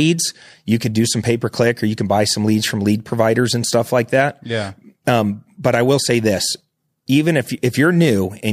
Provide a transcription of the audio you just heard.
leads, you could do some pay per click or you can buy some leads from lead providers and stuff like that. Yeah. Um, but I will say this even if if you're new and